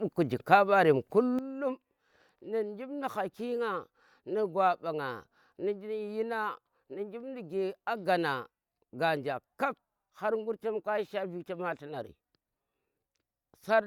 ɓu kuji kanbarem kullum ni jim ni ha ki nga ni gwa ɓa nga, ni yina, nijim nige a gana ganje kap hur ngur chem kayi sha biyu chama tlunari sarda